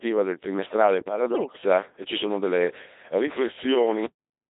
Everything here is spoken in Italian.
del trimestrale Paradoxa e ci sono delle riflessioni